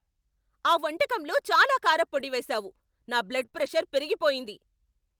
ఆ వంటకంలో చాలా కారప్పొడి వేశావు, నా బ్లడ్ ప్రెషర్ పెరిగిపోయింది.